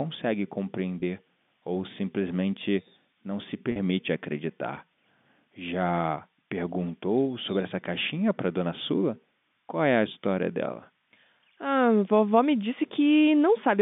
consegue compreender ou simplesmente não se permite acreditar. Já perguntou sobre essa caixinha para dona sua? Qual é a história dela? vovó me disse que não sabe